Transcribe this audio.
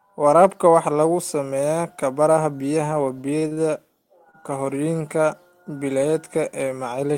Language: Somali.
Waraabka waxaa lagu samayn karaa biyaha wabiyada, harooyinka, balliyada, ama ceelasha.